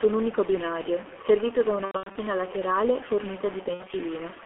un unico binario, servito da una banchina laterale fornita di pensilina.